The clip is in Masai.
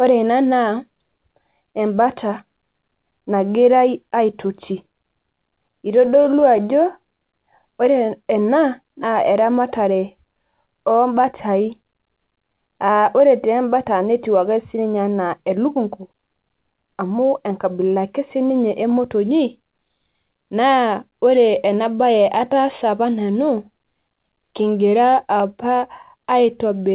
ore ena naa ebata, nagirae aetoti otodolu ajo ore ena naa eramatare oobatai. ore taa ebata netiu ake sii ninye anaa elukunku, amu enkabila ake sii ninye emotonyi. naa ore ena bae ataasa apa nanu kigira apa aitobir